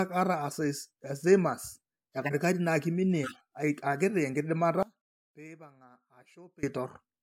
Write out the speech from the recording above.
ata Alzheimers ekatikati na kiminie akitienkidimata peipanga ashu peitorr.